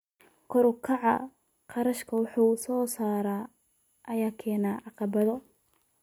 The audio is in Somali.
Kor u kaca kharashka wax soo saarka ayaa keenaya caqabado.